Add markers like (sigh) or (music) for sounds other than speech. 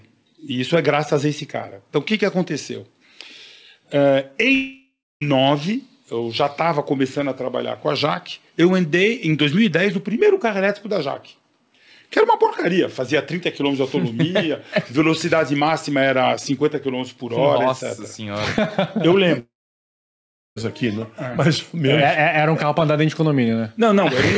E isso é graças a esse cara. Então, o que, que aconteceu? Uh, em 2009, eu já estava começando a trabalhar com a Jaque, eu andei, em 2010, o primeiro carro elétrico da Jaque que era uma porcaria. Fazia 30 km de autonomia, (laughs) velocidade máxima era 50 km por hora, Nossa etc. senhora. Eu lembro. aqui, né? É. Mas é, é, era um carro para andar dentro de condomínio, né? Não, não, era um